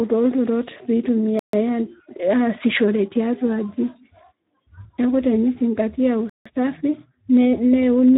tooltururot pee eitumiae tiatua aji. neeku teni zingatia usafi